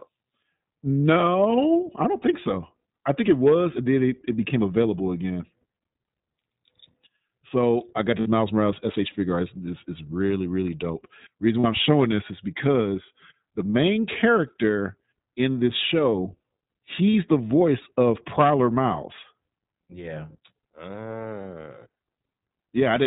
No, I don't think so. I think it was, and then it, it became available again. So I got this Miles Morales SH figure. It's, is really, really dope. Reason why I'm showing this is because the main character in this show, he's the voice of Prowler Miles. Yeah. Uh... Yeah, I didn't